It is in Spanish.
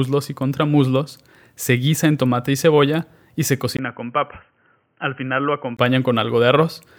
muslos y contramuslos, se guisa en tomate y cebolla y se cocina con papas. Al final lo acompañan con algo de arroz